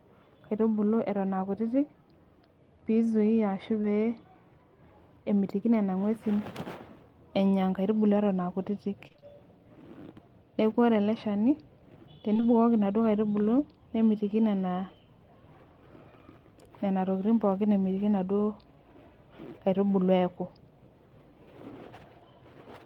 kaitubulu Eton aa kutitik pee isuai ashu pee, kemitiki Nena nguesin Enya nkaitubulu eton aa kutitik. neeku ore ele Shani tenibokiki Nena aitubulu nemitiki Nena, tokitin pookin kemitiki inaduoo kaitubulu eeku.